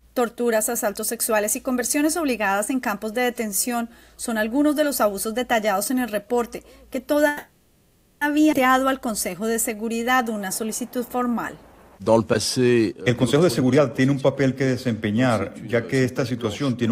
Torturas, asaltos sexuales y conversiones obligadas en campos de detención son algunos de los abusos detallados en el reporte, que todavía planteado al Consejo de Seguridad una solicitud formal. El Consejo de Seguridad tiene un papel que desempeñar, ya que esta situación tiene